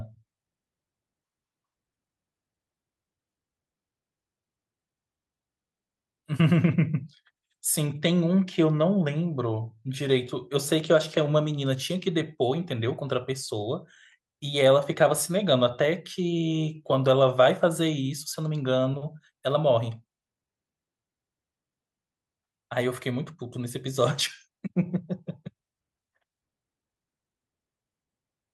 Sim, tem um que eu não lembro direito. Eu sei que eu acho que é uma menina tinha que depor, entendeu? Contra a pessoa. E ela ficava se negando, até que quando ela vai fazer isso, se eu não me engano, ela morre. Aí eu fiquei muito puto nesse episódio.